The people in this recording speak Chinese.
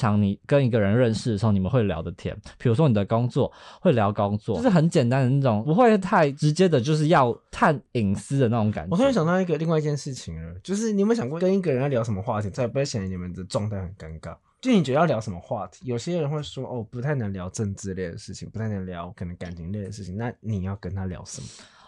常。你跟一个人认识的时候，你们会聊的天，比如说你的工作，会聊工作，就是很简单的那种，不会太直接的，就是要探隐私的那种感觉。我突然想到一个另外一件事情了，就是你有没有想过跟一个人要聊什么话题，才不会显得你们的状态很尴尬？就你觉得要聊什么话题？有些人会说哦，不太能聊政治类的事情，不太能聊可能感情类的事情。那你要跟他聊什么？